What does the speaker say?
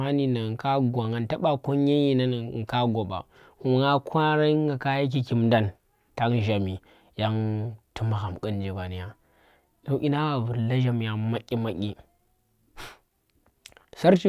nagn ka gwa nga taba konyi dyinan nga ka gwa ba. nga kwarang nga kayi kiki mda nang tan zhami yan tu magham kun njivan ya yan dyi nang wa vur lazham ya madyi madyi sarchi